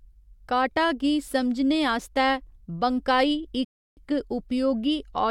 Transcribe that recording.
काटा गी समझने आस्तै बंकाई इक उपयोगी